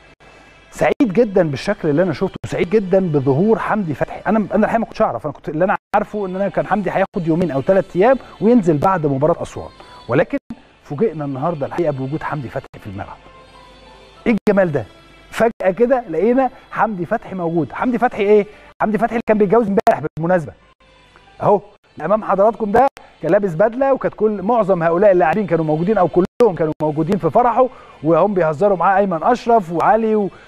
سعيد جدا بالشكل اللي انا شفته سعيد جدا بظهور حمدي فتحي انا انا الحقيقه ما كنتش اعرف انا كنت اللي انا عارفه ان انا كان حمدي هياخد يومين او ثلاث ايام وينزل بعد مباراه اسوان ولكن فوجئنا النهارده الحقيقه بوجود حمدي فتحي في الملعب ايه الجمال ده فجاه كده لقينا حمدي فتحي موجود حمدي فتحي ايه حمدي فتحي اللي كان بيتجوز امبارح بالمناسبه اهو امام حضراتكم ده كان لابس بدله وكانت كل معظم هؤلاء اللاعبين كانوا موجودين او كلهم كانوا موجودين في فرحه وهم بيهزروا معاه ايمن اشرف وعلي